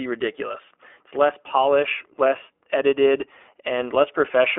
ridiculous. It's less polished, less edited, and less professional